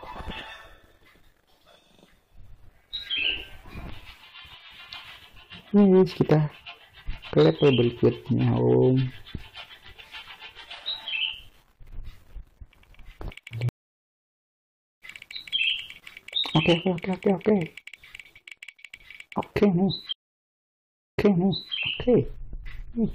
Yes, kita ke level berikutnya, Om. Oke, oke, oke, oke, oke. Oke, Oke